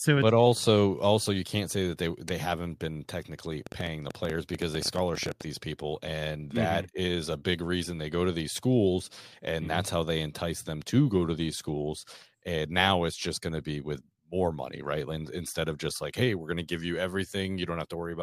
so, it, but also, also, you can't say that they they haven't been technically paying the players because they scholarship these people, and mm-hmm. that mm-hmm. is a big reason they go to these schools, and mm-hmm. that's how they entice them to go to these schools. And now it's just going to be with more money, right? instead of just like, hey, we're going to give you everything. You don't have to worry about